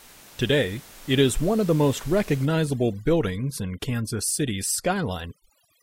Today, it is one of the most recognizable buildings in Kansas City's skyline.